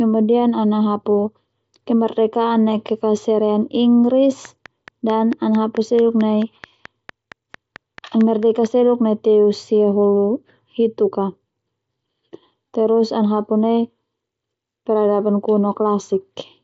kemudian ana hapu kemerdekaan nai kekaiseran inggris dan ana hapu seluk nai merdeka seluk nai teuk me teu sehu pitu ka terus ana hapu nai peradaban kuno klasik.